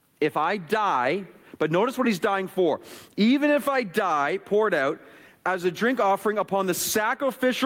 If I die, but notice what he's dying for. Even if I die, poured out as a drink offering upon the sacrificial